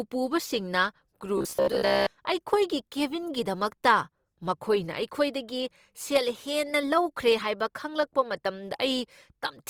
ꯊꯧꯄꯨꯕꯁꯤꯡꯅ cruise ꯑꯗꯨꯗ ꯑꯩꯈꯣꯏꯒꯤ ꯀꯦꯕꯤꯟꯒꯤꯗꯃꯛꯇ ꯃꯈꯣꯏꯅ ꯑꯩꯈꯣꯏꯗꯒꯤ ꯁꯦꯜ ꯍꯦꯟꯅ ꯂꯧꯈ꯭ꯔꯦ ꯍꯥꯏꯕ ꯈꯪꯂꯛꯄ ꯃꯇꯝꯗ ꯑꯩ